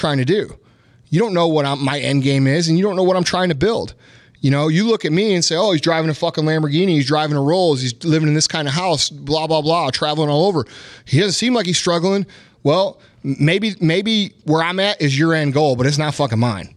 trying to do. You don't know what I'm, my end game is, and you don't know what I'm trying to build. You know, you look at me and say, oh, he's driving a fucking Lamborghini, he's driving a Rolls, he's living in this kind of house, blah, blah, blah, traveling all over. He doesn't seem like he's struggling. Well, maybe, maybe where I'm at is your end goal, but it's not fucking mine.